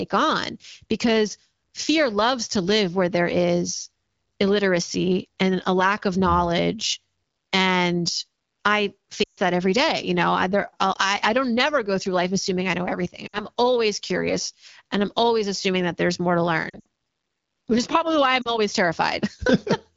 on because fear loves to live where there is illiteracy and a lack of knowledge and I face that every day. You know, I, I, I don't never go through life assuming I know everything. always curious and I'm always assuming that there's more to learn, which is probably why I'm always terrified.